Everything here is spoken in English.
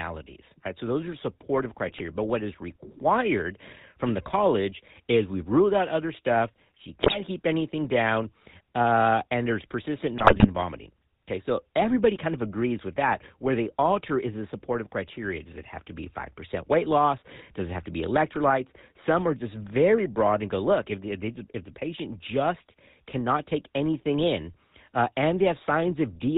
abnormalities, right? So those are supportive criteria. But what is required from the college is we've ruled out other stuff. She can't keep anything down, uh, and there's persistent nausea and vomiting. Okay, so everybody kind of agrees with that. Where they alter is the supportive criteria. Does it have to be 5% weight loss? Does it have to be electrolytes? Some are just very broad and go, look, if the, if the patient just cannot take anything in uh, and they have signs of